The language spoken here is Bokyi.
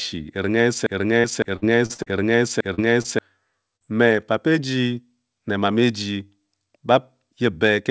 me papa eji ne mame ji ba yep be le